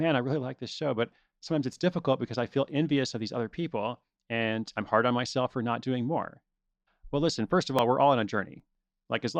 man, I really like this show, but sometimes it's difficult because I feel envious of these other people and I'm hard on myself for not doing more. Well, listen, first of all, we're all on a journey. Like, as